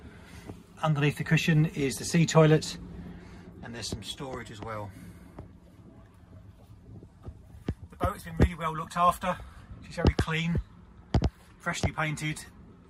Underneath the cushion is the sea toilet, and there's some storage as well. The boat's been really well looked after. She's very clean, freshly painted,